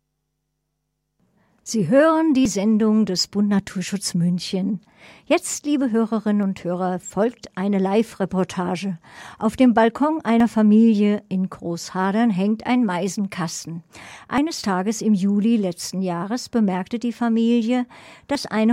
Sie hören die Sendung des Bund Naturschutz München. Jetzt, liebe Hörerinnen und Hörer, folgt eine Live-Reportage. Auf dem Balkon einer Familie in Großhadern hängt ein Meisenkasten. Eines Tages im Juli letzten Jahres bemerkte die Familie, dass eine